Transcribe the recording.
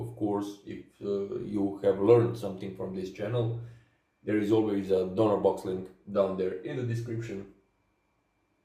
of course, if uh, you have learned something from this channel, there is always a Donorbox link down there in the description